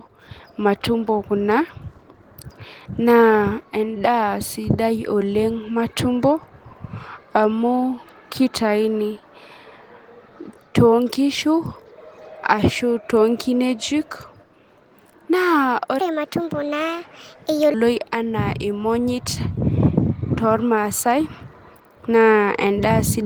naajo matumbo kuuna, naa en'daa sidai oleng matumbo, amuu keitauni too nkishu, arashu tonkinejik, naa oore matumbo naa eyioloi enaa imonyit, tormaasae naa en'daa